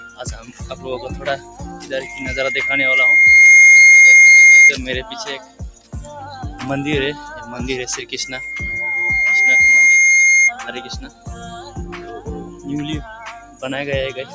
आज हम आप लोगों को थोड़ा इधर की नज़ारा दिखाने वाला हूँ तो गाइस देख सकते हो मेरे पीछे एक मंदिर है मंदिर है श्री कृष्णा कृष्णा का मंदिर है गैस हरे कृष्णा न्यूली बनाया गया है गैस